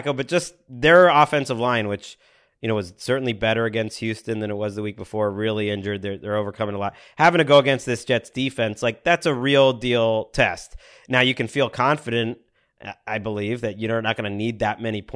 but just their offensive line, which you know, was certainly better against Houston than it was the week before. Really injured. They're, they're overcoming a lot. Having to go against this Jets defense, like that's a real deal test. Now you can feel confident, I believe, that you're not going to need that many